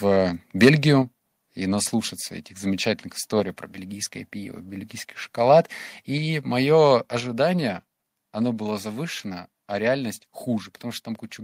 в Бельгию и наслушаться этих замечательных историй про бельгийское пиво, бельгийский шоколад. И мое ожидание, оно было завышено, а реальность хуже, потому что там кучу